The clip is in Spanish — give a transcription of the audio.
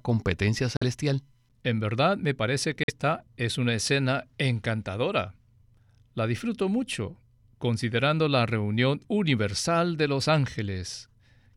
competencia celestial? En verdad me parece que esta es una escena encantadora. La disfruto mucho, considerando la reunión universal de los ángeles,